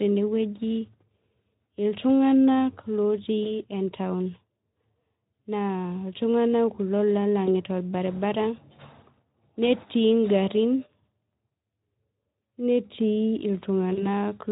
tenewueji ltunganak otii entaun na ltunganak ele nagira ainyangunye netii ngarin Netii ltunganak